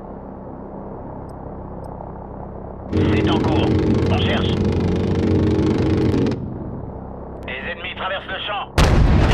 C'est en cours. On cherche